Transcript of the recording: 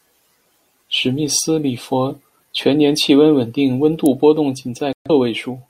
史密斯里弗全年气温稳定，温度波动仅在位数。